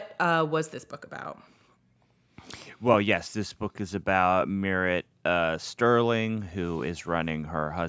uh, was this book about? Well, yes, this book is about Merritt uh, Sterling, who is running her